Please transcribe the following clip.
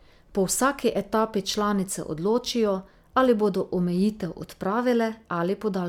Po vsaki etapi članice odločijo, ali bodo omejitev odpravile ali